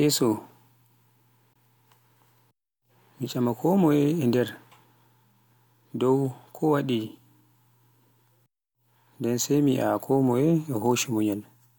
yeeso mi nyama kon moye no waɗi nden mi'iya konmoye e hoccu munyal.